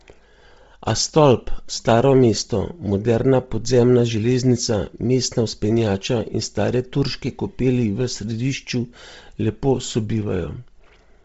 A stolp, staro mesto, moderna podzemna železnica, mestna vzpenjača in stare turške kopeli v središču lepo sobivajo.